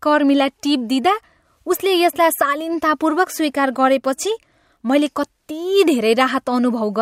tip दिँदा उसले यसलाई शालीनतापूर्वक स्वीकार गरेपछि मैले कति धेरै राहत अनुभव